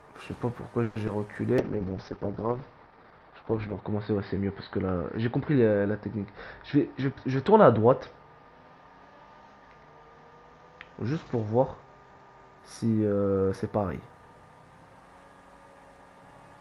Je sais pas pourquoi j'ai reculé, mais bon, c'est pas grave. Je crois que je vais recommencer, c'est mieux parce que là, j'ai compris la, technique. Je vais, je, tourne à droite. Juste pour voir si euh, c'est pareil.